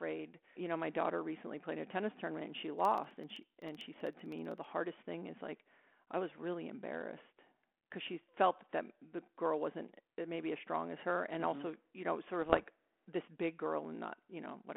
afraid. You know, my daughter recently played a tennis tournament and she lost, and she and she said to me, you know, the hardest thing is like, I was really embarrassed because she felt that, that the girl wasn't maybe as strong as her, and mm-hmm. also you know, sort of like this big girl and not, you know, whatever.